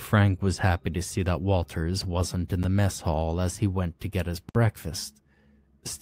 Frank was happy to see that Walters wasn't in the mess hall as he went to get his breakfast.